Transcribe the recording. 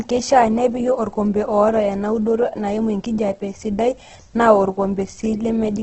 keishaa nepiki orkompe oota enaudoto naimu enkijape sidai naa orkompe sii lemejing'